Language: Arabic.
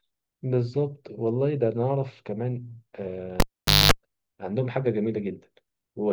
بالظبط والله ده نعرف كمان آه عندهم حاجة جميلة جدا